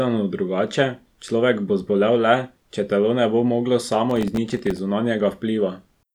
drugače, človek bo zbolel le, če telo ne bo moglo samo izničiti zunanjega vpliva.